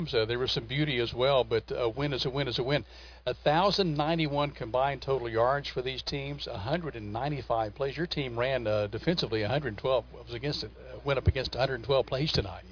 Uh, there was some beauty as well, but a uh, win is a win is a win. 1,091 combined total yards for these teams, 195 plays. Your team ran uh, defensively 112. Was against it, uh, went up against 112 plays tonight.